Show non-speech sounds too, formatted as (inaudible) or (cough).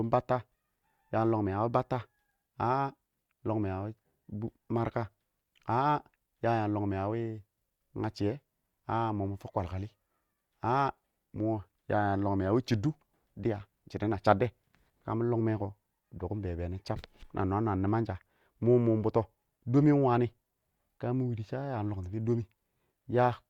baata, ya lɔgɛ, a wɪ batta aa lɔng mɛ a wɪ marka (hesitation) yang lɔng mɪ a wɪ nganchiye (hesitation) mɪ fʊk kwal kwal lɪ mɪ ya yang lɔng mɛ a wɪ chiddʊs dɪya shɪdɔ na chadde kamɪ lɔng mɛ kɔ, dɔkɪn be bɛ nɪ chab na nwam-nwa nɪmansha, mʊm mʊm bʊtɔ dɔmi ɪng wanɪ kamɪ wɪ dɪ shɛ yan lɔng time domɪ, ya